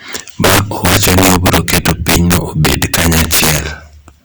ma owacho ni obiro keto pinyno obed kanyachiel.